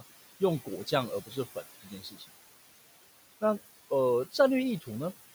用果酱而不是粉这件事情，那呃战略意图呢？